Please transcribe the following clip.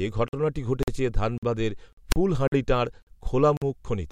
ঘটনাটি ঘটেছে ধানবাদের ফুলহারিটাঁড়, খোলামুখ খনিতে